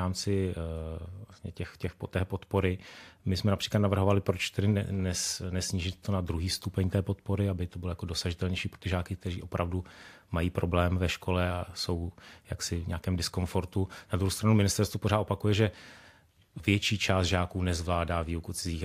rámci eh, vlastně těch, těch té podpory. My jsme například navrhovali, proč tedy nes, nesnížit to na druhý stupeň té podpory, aby to bylo jako dosažitelnější pro ty žáky, kteří opravdu mají problém ve škole a jsou jaksi v nějakém diskomfortu. Na druhou stranu ministerstvo pořád opakuje, že větší část žáků nezvládá výuku cizích